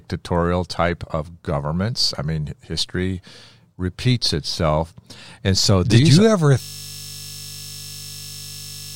dictatorial type of governments. I mean, history repeats itself. And so, did you ever